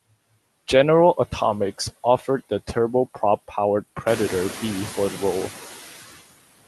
General Atomics offered the turboprop-powered Predator B for the role.